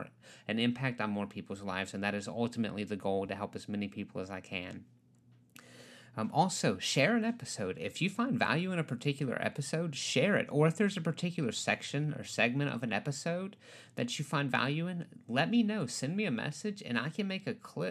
an impact on more people's lives. And that is ultimately the goal to help as many people as I can. Um, also, share an episode. If you find value in a particular episode, share it. Or if there's a particular section or segment of an episode that you find value in, let me know. Send me a message and I can make a clip.